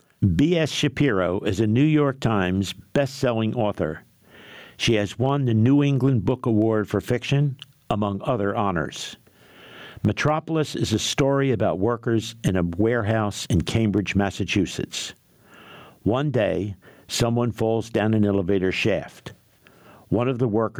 B.A. Shapiro is a New York Times best-selling author. She has won the New England Book Award for fiction, among other honors. Metropolis is a story about workers in a warehouse in Cambridge, Massachusetts. One day, someone falls down an elevator shaft. One of the workers